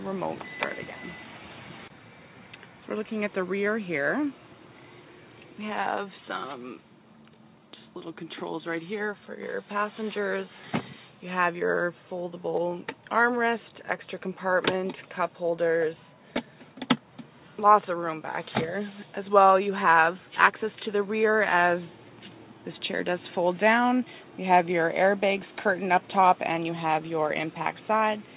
remote start again. So we're looking at the rear here. We have some just little controls right here for your passengers. You have your foldable armrest, extra compartment, cup holders, lots of room back here. As well, you have access to the rear as this chair does fold down. You have your airbags curtain up top and you have your impact side.